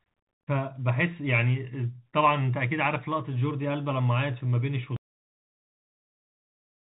فبحس يعني طبعا انت اكيد عارف لقطة جوردي ألبا لما عيط في ما بين الشوطين